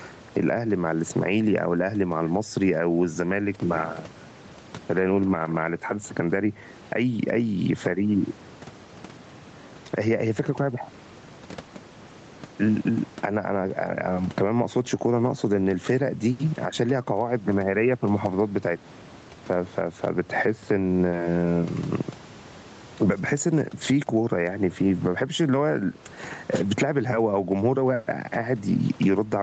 الاهلي مع الاسماعيلي او الاهلي مع المصري او الزمالك مع خلينا نقول مع مع الاتحاد السكندري اي اي فريق هي هي فكره كويسه بح- ال- ال- انا انا انا كمان ما اقصدش كوره انا اقصد ان الفرق دي عشان ليها قواعد جماهيريه في المحافظات بتاعتها ف- ف- فبتحس ان ب- بحس ان في كوره يعني في ما بحبش اللي هو ال- بتلعب الهوا او جمهور هو قاعد ي- يرد